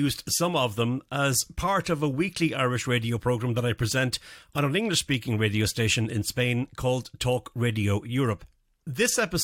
used some of them as part of a weekly Irish radio program that I present on an English speaking radio station in Spain called Talk Radio Europe. This episode